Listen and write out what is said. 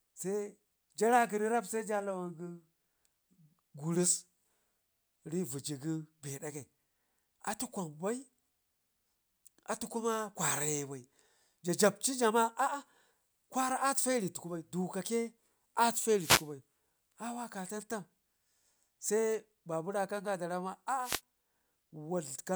se janakəni rab se ja lawangu gən, gurus ri viji gəri be dagai atu kwambai atuye kwaraye bai aa kwara atfe ritku bai duk a arfe ritku bai, awakatan tan se babu rakanga dar amma aa wa